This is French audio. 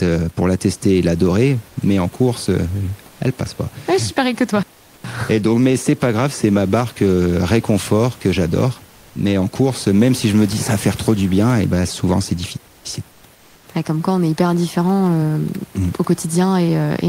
pour la tester et l'adorer, mais en course, elle passe pas. Ah, je suis pareil que toi. Et donc, mais c'est pas grave, c'est ma barque réconfort que j'adore. Mais en course, même si je me dis ça fait faire trop du bien, et eh ben souvent c'est difficile. comme quoi, on est hyper différent mm. au quotidien et